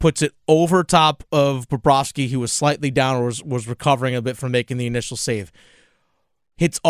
puts it over top of Bobrovsky, who was slightly down or was, was recovering a bit from making the initial save hits